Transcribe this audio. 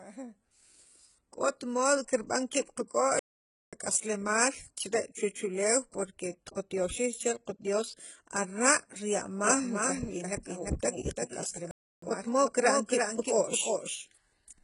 k'ot mod kirb'an ki'ab' qak'ox qak'aslemaal chire' chuwach uleew porque katyoxij chel qa Dios ara' riya'maj kajb'inek kajwa'katek y qak'aslemaal k'ot mod kirb'an kib' qak'o'x